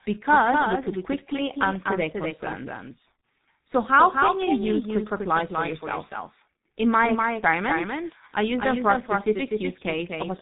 because we could quickly answer their concerns. So, how can you use quick replies for yourself? In my experiment, I used them for a specific use case